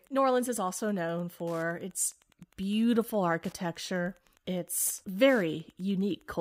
New Orleans is also known for its beautiful architecture, its very unique